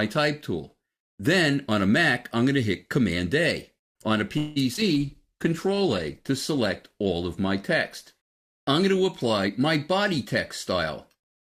type tool. Then on a Mac, I'm going to hit Command A. On a PC, Control-A to select all of my text. I'm going to apply my body text style.